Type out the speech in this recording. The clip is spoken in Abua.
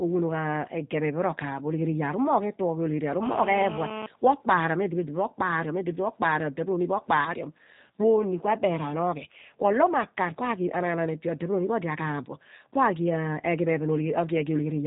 owunogh igeh olegheriyaar omoogh ephua otugha ohegheriye ku okpariom idi di di okpariom ode pho ro niin pho okparion kuo ni ku eberaan oghi ku olo makaar oghi